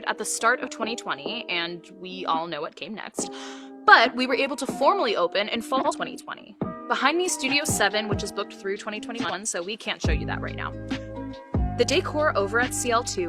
at the start of 2020, and we all know what came next. But we were able to formally open in fall 2020. Behind me Studio 7, which is booked through 2021, so we can't show you that right now. The decor over at Ciel2